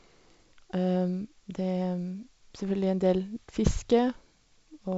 Det er selvfølgelig en del fiske